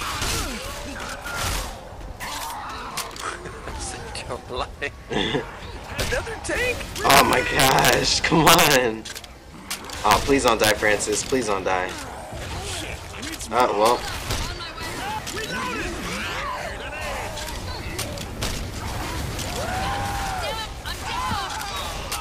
oh my gosh, come on. Oh, please don't die, Francis. Please don't die. Oh, well.